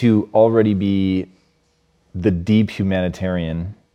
to already be the deep humanitarian